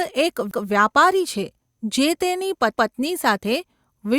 એક વ્યાપારી છે જે તેની પત્ની સાથે